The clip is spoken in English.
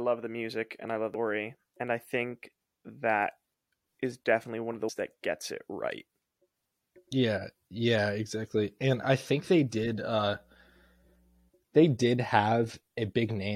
love the music and I love story, and I think that is definitely one of the that gets it right. Yeah, yeah, exactly. And I think they did uh they did have a big name